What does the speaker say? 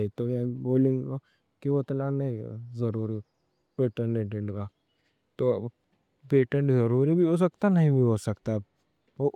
تو پیٹنٹ ضروری بھی ہو سکتا، نہیں بھی ہو سکتا، وہ